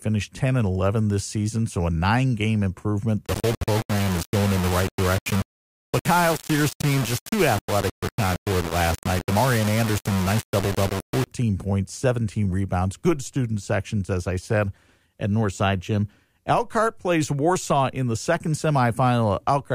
finished 10 and 11 this season, so a nine game improvement. The whole program is going in the right direction. But Kyle Sears' team just too athletic for Concord last night. Demarian Anderson, nice double double, 14 points, 17 rebounds. Good student sections, as I said, at Northside Gym. Elkhart plays Warsaw in the second semifinal. Elkhart,